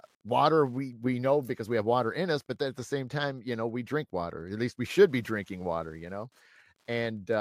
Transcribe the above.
water we we know because we have water in us but at the same time you know we drink water at least we should be drinking water you know and